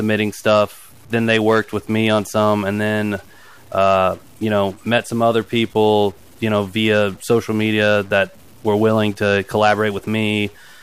submitting stuff. Then they worked with me on some, and then uh, you know, met some other people, you know, via social media that were willing to collaborate with me.